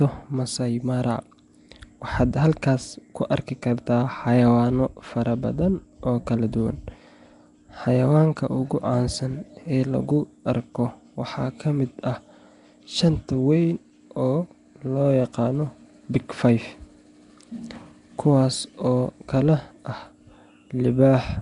Maasai Mara, waxaad halkaas ku arki kartaa xayawaano fara badan oo kala duwan. Xayawaanka ugu caansan ee lagu arko waxaa ka mid ah shanta weyn oo loo yaqaan Big Five kuwaas oo kala ah: libaax,